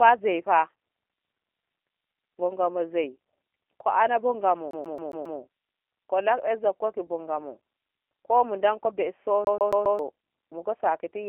fa zei bo Ngamo zei ko ana bo Ngamo ko lakɗe ze ko ki bo Ngamo kp mu nda ko be'e soto muko sakiti